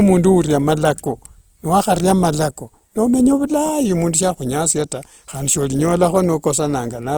muundu urya malako, newaharia amalako nomenya vulayi mundu sahunyasia ta khandi sorinyola nokosananga